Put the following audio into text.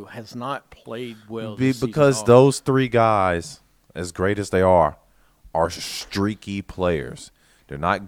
has not played well. Be, because those three guys, as great as they are, are streaky players. They're not